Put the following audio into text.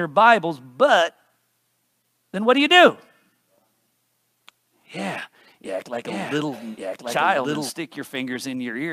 Bibles, but then what do you do? Yeah, you act like a little child and stick your fingers in your ears